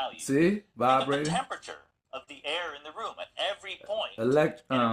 See, vibrating. temperature of the air in the room at every uh, point. Elect- in a um,